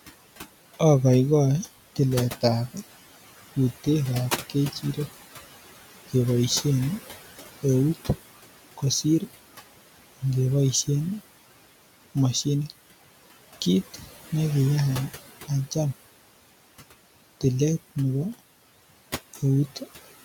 Akoikoe tiletab butek ab kechirek keboisien eut kosir ngeboisien masinit kit ne kiyaan acham tilet nebo eut